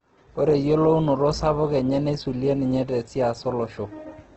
Ore eyiolounoto sapuk enye neisulie ninye tesiasa olosho.